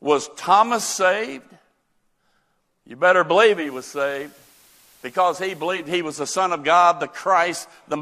was Thomas saved? You better believe he was saved because he believed he was the Son of God, the Christ, the